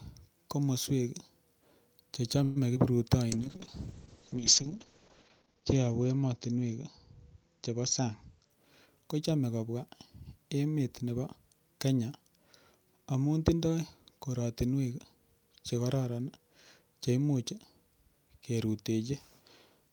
komoswek che chome kiprutoinik mising che yobu emotinwek chebo sang. Kochame kobwa emet nebo Kenya amun tindoi koratinwek che kororon che imuch kirutechi